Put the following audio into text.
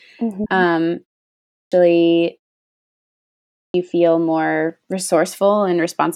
mm-hmm. um, actually you feel more resourceful and responsible.